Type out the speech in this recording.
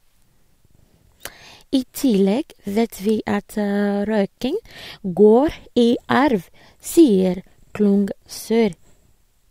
- I tillegg vet vi at røyking går i arv, sier Klungsøyr.